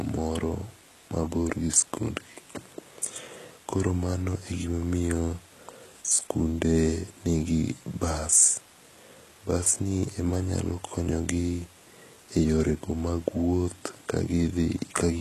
mamoro mabor gi sikundgi. Koro mano emomiyo sikunde nigi bas. Bas gi ema nyalo konyogi e yore mag wuoth kagidhi